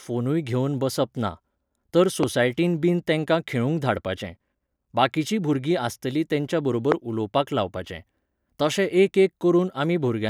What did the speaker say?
फोनूय घेवन बसप ना. तर सोसायटीन बीन तेंका खेळूंक धाडपाचें. बाकीचीं भुरगीं आसतलीं तेंच्या बरोबर उलोवपाक लावपाचे. तशें एक एक करून आमी भुरग्यांचो